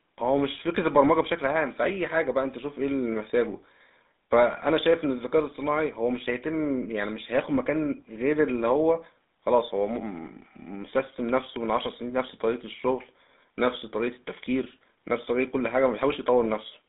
هو مش فكرة البرمجة بشكل عام في أي حاجة بقى أنت شوف إيه اللي محتاجه فأنا شايف إن الذكاء الاصطناعي هو مش هيتم يعني مش هياخد مكان غير اللي هو خلاص هو م- م- مسيستم نفسه من عشر سنين نفس طريقة الشغل نفس طريقة التفكير نفس طريقة كل حاجة ما بيحاولش يطور نفسه